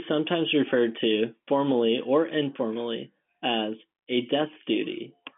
sometimes referred to, formally or informally, as a "death duty".